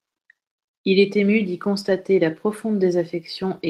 Il est ému d’y constater la profonde désaffection et